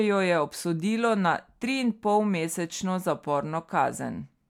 jo je obsodilo na triinpolmesečno zaporno kazen.